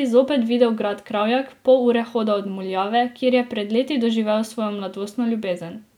bi zopet videl grad Kravjak, pol ure hoda od Muljave, kjer je pred leti doživel svojo mladostno ljubezen.